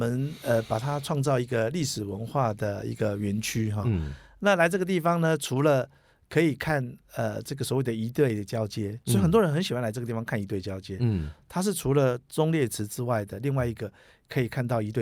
们呃，把它创造一个历史文化的一个园区哈。嗯。那来这个地方呢，除了可以看呃这个所谓的一对的交接，所以很多人很喜欢来这个地方看一对交接。嗯。它是除了忠烈祠之外的另外一个。可以看到一对